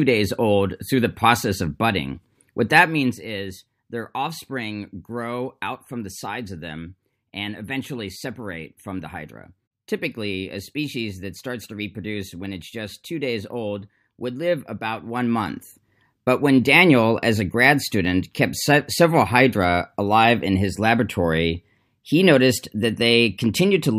days old through the process of budding. What that means is their offspring grow out from the sides of them and eventually separate from the hydra. Typically, a species that starts to reproduce when it's just two days old would live about one month. But when Daniel, as a grad student, kept se- several hydra alive in his laboratory, he noticed that they continued to